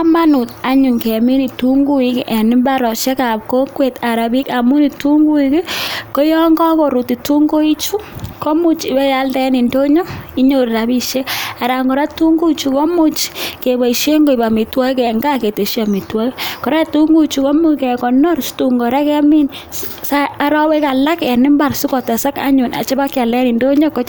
komonut anyun kemiin kitunguuik, en imbarosiek ab kokwet Alan ko biik, amun kitunguiik ko yon kakorut kitunguichu komuch ibealdee en indonyoo. Inyooru rabisiek, ak kora kitunguichu komuch keboishien koik amitwogiik en gaa ketisyii amitwogiik. Kora kitunguichu komuch kekonoor situn kora kemin en arawek alak en imbaar sikotesak anyun chebokioldoo en indonyoo